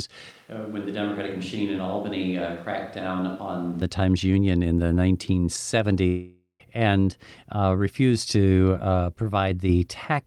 uh, when the Democratic machine in Albany uh, cracked down on the Times Union in the 1970s and uh, refused to uh, provide the tax